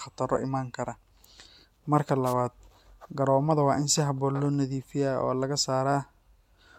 khataro iman kara. Marka labaad, garoomada waa in si habboon loo nadiifiyaa oo laga saaraa